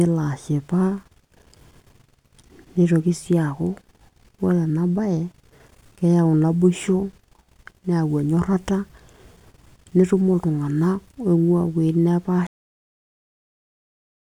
nelo ashipa, neitoki sii aaku ore ena bae keyau naboisho, neyau enyorrata, netumo iltung'anak oing'ua wuejitin nepaasha